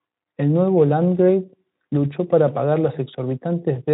El nuevo landgrave luchó para pagar las exorbitantes